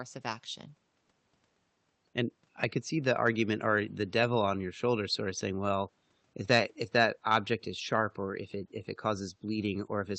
of action. And I could see the argument or the devil on your shoulder sort of saying, well, if that if that object is sharp or if it if it causes bleeding or if it